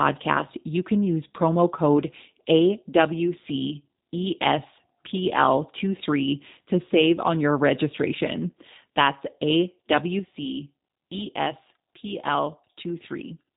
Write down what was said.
podcast, you can use promo code AWCESPL23 to save on your registration. That's AWCESPL23. PL23.